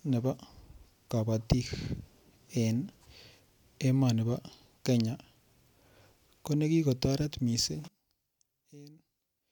nebo kabatik en emoni bo Kenya ko nekikotoret mising en